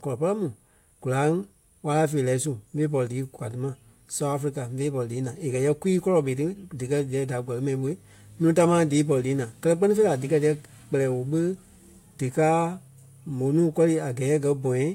kɔlɔ pɛrɛ mu kòraŋ wala feerɛ su ḿve pɔri lii kwaa ti ma South Africa ḿve pɔri lii naa. E kɛ̀ yɛ kwii kɔlɔ ɓé ti díkɛ díyɛ da kɔri mɛni ɓoi núu támaa dí pɔri lii naa. Kɛ́lɛ kpɛ́ni fêi díkɛ díyɛ kpɛlɛɛ woo ɓé díkaa mò nuu kɔri a gɛɛ gɛ bɔ̃yɛ